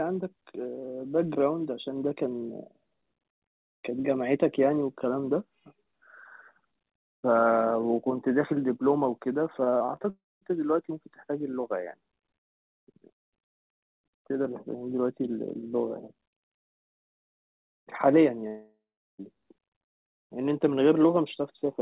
عندك باك جراوند عشان ده كان كانت جامعتك يعني والكلام ده ف... وكنت داخل دبلومة وكده فأعتقد أنت دلوقتي ممكن تحتاج اللغة يعني تقدر تحتاج دلوقتي اللغة يعني حاليا يعني لأن يعني أنت من غير لغة مش هتعرف تسافر